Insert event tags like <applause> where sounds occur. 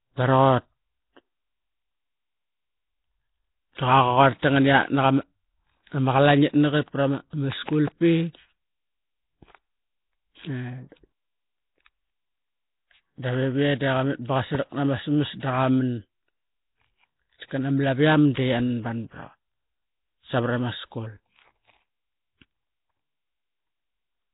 Baraqaut da qa quarl tanganiayatnak ama qalaing itnak prama school fee. <hesitation> Daveviyi de qanmit baqa sarlaknurasmas da qa man qan ama laviam dia natban praut savarama school.